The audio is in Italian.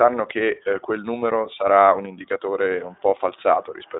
sanno che eh, quel numero sarà un indicatore un po' falsato rispetto